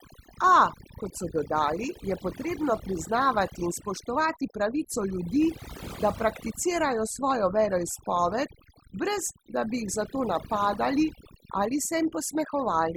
A, kot so dodali, je potrebno priznavati in spoštovati pravico ljudi, da prakticirajo svojo veroizpoved, brez, da bi jih za to napadali ali se jim posmehovali.